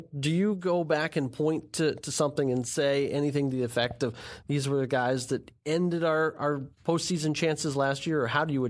Do you go back and point to, to something and say anything to the effect of these were the guys that ended our, our postseason chances last year, or how do you